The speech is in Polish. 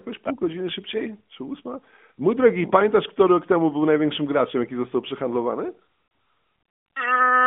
jakoś pół tak. godziny szybciej? Czy ósma? Mój drogi, pamiętasz, kto rok temu był największym graczem, jaki został przehandlowany?